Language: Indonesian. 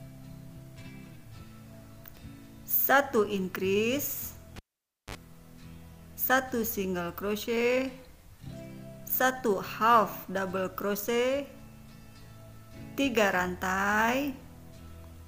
Satu increase, satu single crochet, satu half double crochet tiga rantai